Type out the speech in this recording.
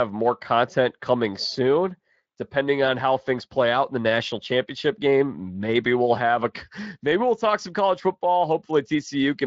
more content coming soon. Depending on how things play out in the national championship game, maybe we'll have a, maybe we'll talk some college football. Hopefully, TCU can